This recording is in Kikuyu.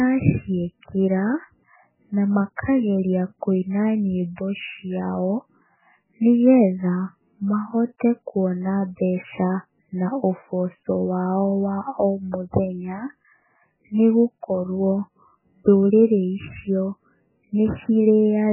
nĩmaraciĩkĩra, na makageria kũina nyiĩmbo ciao, nĩgetha mahote kuona mbeca na ũboco wao wa o mutheya, nĩgũkorwo ndũrĩrĩ icio nĩcirĩagĩra